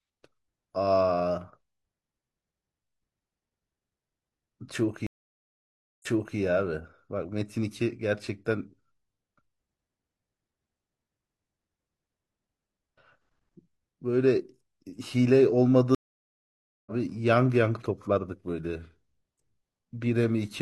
Aa çok iyi abi. Bak Metin 2 gerçekten böyle hile olmadığı abi yang yang toplardık böyle. 1'e mi 2'ye